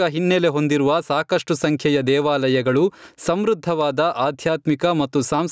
ಹಿನ್ನೆಲೆ ಹೊಂದಿರುವ ಸಾಕಷ್ಟು ಸಂಖ್ಯೆಯ ದೇವಾಲಯಗಳು ಸಮೃದ್ಧವಾದ ಆಧ್ಯಾತ್ಮಿಕ ಮತ್ತು